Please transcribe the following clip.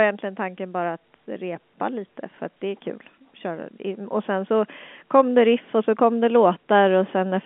egentligen tanken bara att repa lite, för att det är kul. Köra. Och sen så kom det riff och så kom det låtar och sen